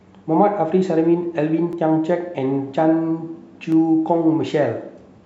Mohammad Arif Suhaimi Alvin Tan Cheong Kheng and Chan Chew Koon Michael